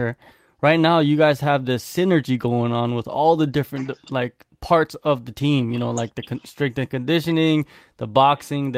right now you guys have this synergy going on with all the different like parts of the team. You know, like the con- strength and conditioning, the boxing, the